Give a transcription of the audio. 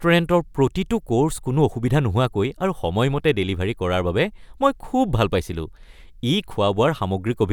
ৰেষ্টুৰেণ্টৰ প্ৰতিটো ক'ৰ্ছ কোনো অসুবিধা নোহোৱাকৈ আৰু সময়মতে ডেলেভাৰী কৰাৰ বাবে মই খুব ভাল পাইছিলো; ই খোৱা-বোৱাৰ সামগ্ৰিক